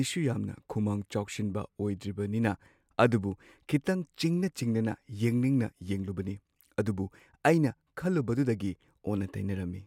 ꯀꯔꯤꯁꯨ ꯌꯥꯝꯅ ꯈꯨꯃꯥꯡ ꯆꯥꯎꯁꯤꯟꯕ ꯑꯣꯏꯗ꯭ꯔꯤꯕꯅꯤꯅ ꯑꯗꯨꯕꯨ ꯈꯤꯇꯪ ꯆꯤꯡꯅ ꯆꯤꯡꯅꯅ ꯌꯦꯡꯅꯤꯡꯅ ꯌꯦꯡꯂꯨꯕꯅꯤ ꯑꯗꯨꯕꯨ ꯑꯩꯅ ꯈꯜꯂꯨꯕꯗꯨꯗꯒꯤ ꯑꯣꯟꯅ ꯇꯩꯅꯔꯝꯃꯤ꯫